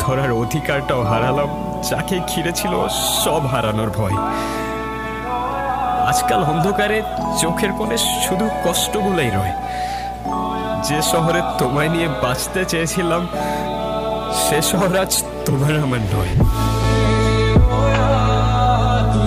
ধরার অধিকারটাও হারালাম যাকে ঘিরেছিল সব হারানোর ভয় আজকাল অন্ধকারে চোখের কোণে শুধু কষ্টগুলোই রয় যে শহরে তোমায় নিয়ে বাঁচতে চেয়েছিলাম সে শহর আজ তোমার আমার নয়